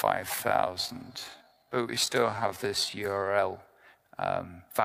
5000, but we still have this URL um,